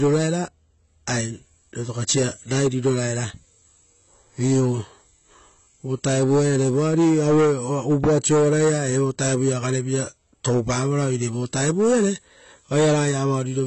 raera, ari ragai rotokasi ia riro raera. Iu vovutao iare, voari upoa sovaraia evo vutaia gare vira toupavora, oire vo vutao iare, oaia ragai avao rirovira